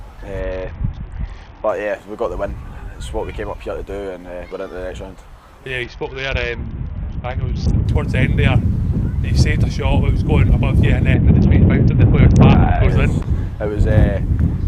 Uh, but yeah, we got the win. It's what we came up here to do, and uh, we're into the next round. Yeah, you spoke there, um, I think it was towards the end there. He saved a shot, it was going above you, and then the just rebounds at the player's back. it ah, in. It was